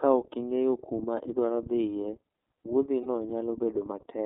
Ka ok ing'eyo kuma idwaro dhiye, wuodhino nyalo bedo matek.